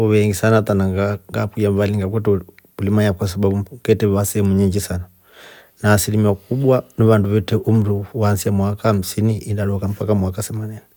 veengi sana hata ngakuiya ni valinga kwete wemanaya kwasababu kwete wa sehemu nyiingi sana, na asilimia kubwa ni vandu vetre umri kuansia miaka hamsini iinda dooka mpaka mwaaaka semanini.